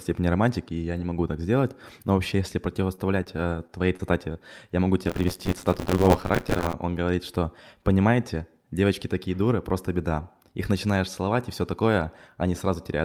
степени романтик, и я не могу так сделать. Но вообще, если противоставлять э, твоей цитате, я могу тебе привести цитату другого характера. Он говорит, что «Понимаете, девочки такие дуры, просто беда. Их начинаешь целовать и все такое, они сразу теряют